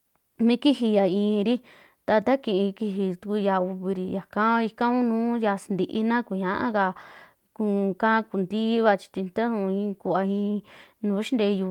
mi kiji ya i'iri ta taa kii kiji ya uviri yaka kuaa ika ku nuu sintiina kuñaaka, kukaa kuntiiva chi tatuu i'i, kuva i'i nuu xintee yiuvi